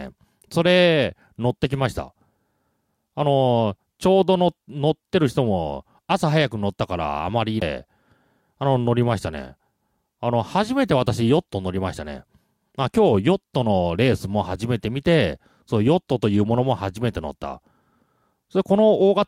ね。それ、乗ってきました。あのー、ちょうど乗ってる人も朝早く乗ったからあまりいて、あの、乗りましたね。あの、初めて私ヨット乗りましたね。まあ今日ヨットのレースも初めて見て、そう、ヨットというものも初めて乗った。それこの大型